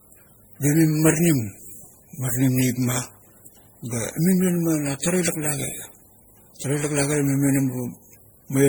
ga ime maranim. Maranim neip ma, ga me mionamana tara ila laklage, tara ila laklage la ime mionama rom,